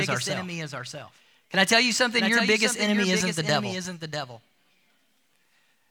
biggest enemy is ourselves. Can I tell you something? Your biggest enemy isn't the devil,